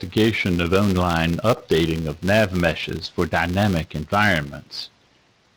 investigation of online updating of navmeshes for dynamic environments.